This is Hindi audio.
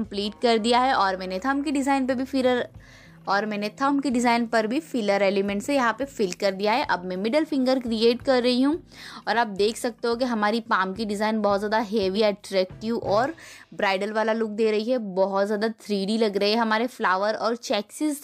कंप्लीट कर दिया है और मैंने थम की डिज़ाइन पे भी फिर और मैंने थम के डिज़ाइन पर भी फिलर एलिमेंट से यहाँ पे फिल कर दिया है अब मैं मिडल फिंगर क्रिएट कर रही हूँ और आप देख सकते हो कि हमारी पाम की डिज़ाइन बहुत ज़्यादा हेवी अट्रैक्टिव और ब्राइडल वाला लुक दे रही है बहुत ज़्यादा थ्री लग रहे हैं हमारे फ्लावर और चेक्सिस